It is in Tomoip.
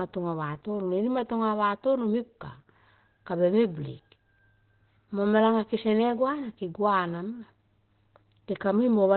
tonga vatano. Ne nim anga tonga vatono mepka kabe meblik mo malanga kese gua na ke gua nama ke ka mui mo